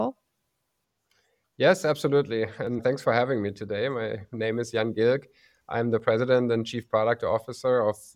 role? Yes, absolutely. And thanks for having me today. My name is Jan Gilg. I'm the president and chief product officer of